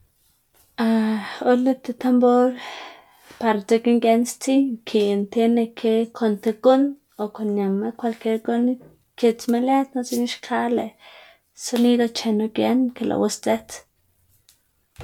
or lëꞌ ti tambor par, dzekna gien stsiy nkiꞌn tiene ke kon ti guꞌn o kon ñama kwalkier guꞌn kitsma lëd knu, dzekna xka lëꞌ sonido chenu gien ke lëꞌwu sdzëts.